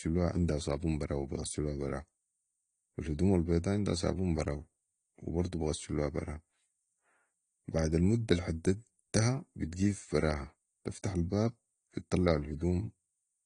بغسلوها عندها صابون براهو و بغسلوها براها و الهدوم البيضاء عندها صابون براهو و برضو بغسلوها براها بعد المده الحددها بتقيف براها تفتح الباب تطلع الهدوم